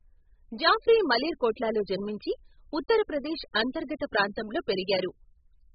జాఫ్రీ మలేర్కోట్లాలో జన్మించి, ఉత్తరప్రదేశ్ అంతర్గత ప్రాంతంలో పెరిగారు.